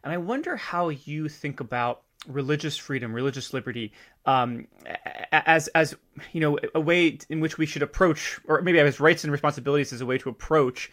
And I wonder how you think about religious freedom, religious liberty, um, as as you know, a way in which we should approach, or maybe as rights and responsibilities, as a way to approach